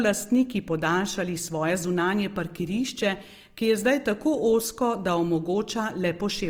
lastniki podaljšali svoje zunanje parkirišče, ki je zdaj tako ozko, da omogoča le poševno